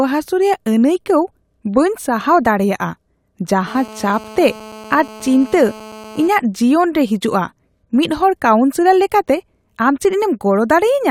ᱨᱩᱣᱟᱹᱼᱦᱟᱹᱥᱩ ᱨᱮᱭᱟᱜ ᱟᱹᱱᱟᱹᱭᱠᱟᱣ ᱵᱟᱹᱧ ᱥᱟᱦᱟᱣ ᱫᱟᱲᱮᱭᱟᱜᱼᱟ ᱡᱟᱦᱟᱸ ᱪᱟᱯᱛᱮ ᱟᱨ ᱪᱤᱱᱛᱟᱹ ᱤᱧᱟᱹᱜ ᱡᱤᱭᱚᱱ ᱨᱮ ᱦᱤᱡᱩᱜᱼᱟ; ᱢᱤᱫ ᱦᱚᱲ ᱠᱟᱣᱩᱱᱥᱼᱥᱮᱞᱚᱨ ᱞᱮᱠᱟᱛᱮ, ᱟᱢ ᱪᱮᱫ ᱤᱧᱮᱢ ᱜᱚᱲᱚ ᱫᱟᱲᱮᱭᱟᱹᱧᱟᱹ